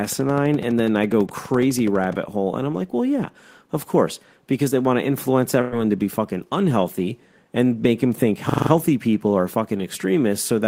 asinine and then I go crazy rabbit hole and I'm like, "Well, yeah, of course, because they want to influence everyone to be fucking unhealthy." and make him think healthy people are fucking extremists so that